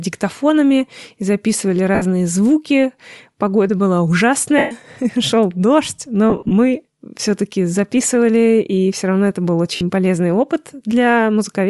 диктофонами и записывали разные звуки, Погода была ужасная, шел дождь, но мы все-таки записывали, и все равно это был очень полезный опыт для музыковедов,